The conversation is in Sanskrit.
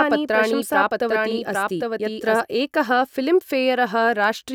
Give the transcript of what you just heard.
प्रशंसापत्राणि प्राप्तवती अस्ति, यत्र एकः फिल्मफेयरः,